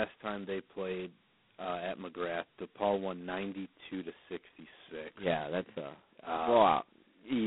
last time they played uh, at McGrath, DePaul won ninety-two to sixty-six. Yeah, that's a, that's a uh, blowout.